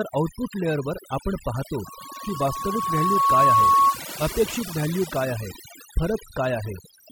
तर ऑउटपुट लेयरवर आपण पाहतो की वास्तविक व्हॅल्यू काय आहे अपेक्षित व्हॅल्यू काय आहे फरक काय आहे.